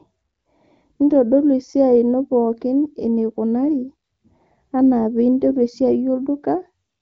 nitodolu esiai ino pookin enikunari ana pee interu esiai olduka